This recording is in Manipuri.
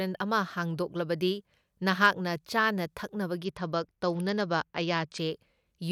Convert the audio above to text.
ꯑꯃ ꯍꯥꯡꯗꯣꯛꯂꯕꯗꯤ ꯅꯍꯥꯛꯅ ꯆꯥꯅ ꯊꯛꯅꯕꯒꯤ ꯊꯕꯛ ꯇꯧꯅꯅꯕ ꯑꯌꯥꯆꯦ,